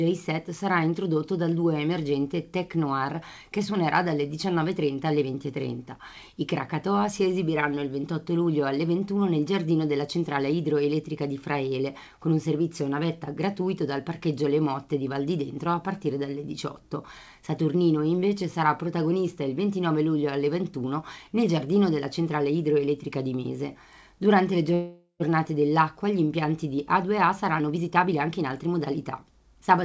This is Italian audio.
set sarà introdotto dal duo emergente Tech Noir, che suonerà dalle 19 19.30 alle 20.30. I Krakatoa si esibiranno il 28 luglio alle 21 nel giardino della centrale idroelettrica di Fraele, con un servizio navetta gratuito dal parcheggio Le Motte di Val di Dentro a partire dalle 18. Saturnino invece sarà protagonista il 29 luglio alle 21 nel giardino della centrale idroelettrica di Mese. Durante le giornate dell'acqua gli impianti di A2A saranno visitabili anche in altre modalità. Sabato